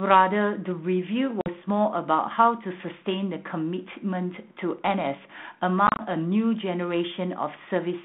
rather the review was more about how to sustain the commitment to N S among a new generation of servicemen